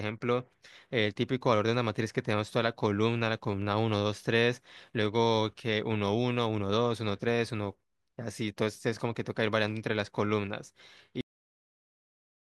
ejemplo, el típico valor de una matriz que tenemos toda la columna, la columna uno, 2, 3. Luego que uno uno uno dos uno tres uno así. Entonces es como que toca ir variando entre las columnas. Y en